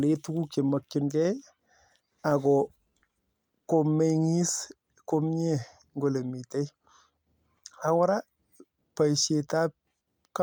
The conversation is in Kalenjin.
koraa baishet ab